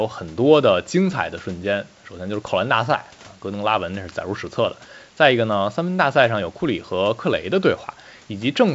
很多的精彩的瞬间。首先就是扣篮大赛啊，戈登、拉文那是载入史册的。再一个呢，三分大赛上有库里和克雷的对话，以及正